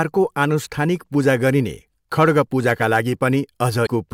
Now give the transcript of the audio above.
आनुष्ठानिक पूजा गरिने खड्ग पूजाका लागि पनि अझ यसैको